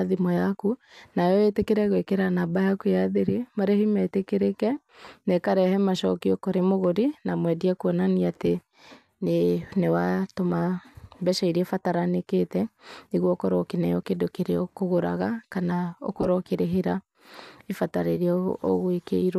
thimũ yaku, nawe wĩtĩkĩre gwĩkĩra namba yaku ya thiri, marĩhi metĩkĩrĩke, na ĩkarehe macokio kũrĩ mũgũri na mwendia kuonania atĩ nĩ nĩ watũma mbeca irĩa ibataranĩkĩte nĩguo ũkorwo ũkĩneo kĩndũ kĩrĩa ũkũraga, kana ũkorwo ũkĩrĩhĩra ibata rĩrĩa ũgũĩkĩirwo.